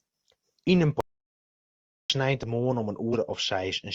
Yn in sneintemoarn om in oere of seis in